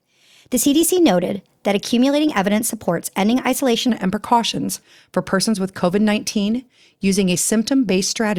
The CDC noted that accumulating evidence supports ending isolation and precautions for persons with COVID 19 using a symptom based